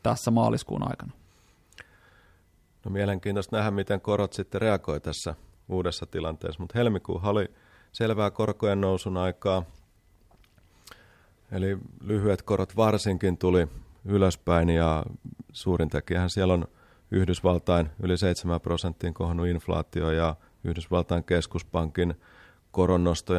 tässä maaliskuun aikana? No mielenkiintoista nähdä, miten korot sitten reagoi tässä uudessa tilanteessa, mutta helmikuu oli selvää korkojen nousun aikaa, eli lyhyet korot varsinkin tuli ylöspäin ja suurin tekijähän siellä on – Yhdysvaltain yli 7 prosenttiin kohonnut inflaatio ja Yhdysvaltain keskuspankin koronnostojen